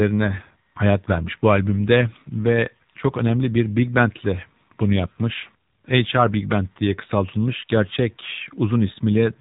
bestelerine hayat vermiş bu albümde ve çok önemli bir big bandle bunu yapmış. HR Big Band diye kısaltılmış gerçek uzun ismiyle